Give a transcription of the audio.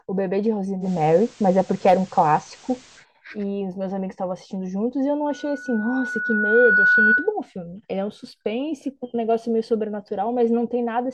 O Bebê de Rosemary, mas é porque era um clássico e os meus amigos estavam assistindo juntos e eu não achei assim, nossa, que medo. Eu Achei muito bom o filme. Ele é um suspense com um negócio meio sobrenatural, mas não tem nada